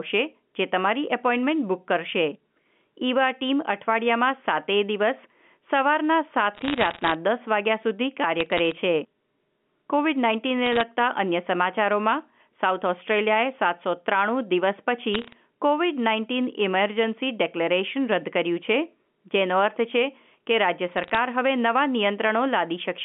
આવશે જે તમારી એપોઇન્ટમેન્ટ બુક કરશે ઈવા ટીમ અઠવાડિયામાં સાતેય દિવસ સવારના સાતથી રાતના દસ વાગ્યા સુધી કાર્ય કરે છે કોવિડ નાઇન્ટીનને લગતા અન્ય સમાચારોમાં સાઉથ ઓસ્ટ્રેલિયાએ સાતસો ત્રાણું દિવસ પછી કોવિડ નાઇન્ટીન ઇમરજન્સી ડેક્લેરેશન રદ કર્યું છે જેનો અર્થ છે કે રાજ્ય સરકાર હવે નવા નિયંત્રણો લાદી શકશે